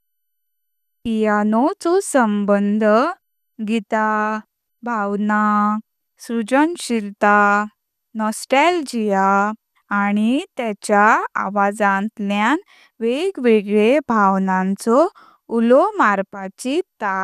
पायनो चो संबंध गीत, भावना, सृजनशीलता, नॉस्टाल्जिया आनी तच्या आवाजांतल्यान वेगवेगळे भावांचो उल्हो मारपाची तआंक